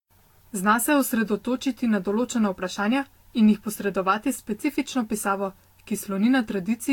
Zna se osredotočiti na določena vprašanja in jih posredovati s specifično pisavo, ki sloni na tradiciji